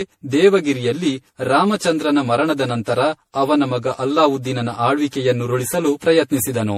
ದೇವಗಿರಿಯಲ್ಲಿ, ರಾಮಚಂದ್ರನ ಮರಣದ ನಂತರ, ಅವನ ಮಗ ಅಲಾವುದ್ದೀನನ ಆಳ್ವಿಕೆಯನ್ನುರುಳಿಸಲು ಪ್ರಯತ್ನಿಸಿದನು.